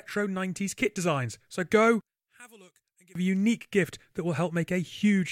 retro 90s kit designs, so go have a look and give a unique gift that will help make a huge